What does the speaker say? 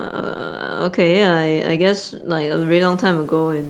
uh okay I I guess like a very long time ago in